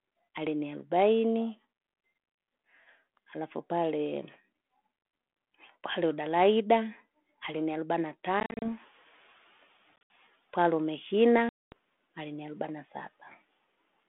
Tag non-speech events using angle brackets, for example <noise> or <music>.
alini arobaini, alafu pali- pali Udalaida alini arubena tano, <noise> pali Umehila alini arubena saba.